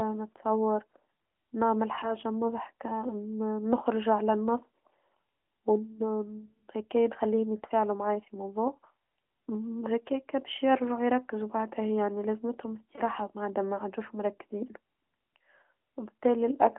نتصور نعمل حاجة مضحكة نخرج على النص ونجعلهم يتفاعلوا معي في موضوع لكي يرجوا يركزوا بعدها يعني لازمتهم استراحة بعدما عدوش مركزين وبالتالي